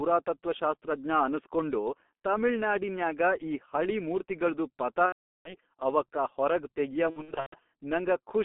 ಪುರಾತತ್ವಶಾಸ್ತ್ರಜ್ಞ ಅನಸ್ಕೊಂಡು, ತಮಿಳ್ನಾಡಿನ್ಯಾಗ ಈ ಹಳೀ ಮೂರ್ತಿಗಳ್ದು ಪತಾಹಚ್ಚಿ ಅವಕ್ಕ ಹೊರಗ್ ತಗಿಯಮುಂದ ನಂಗ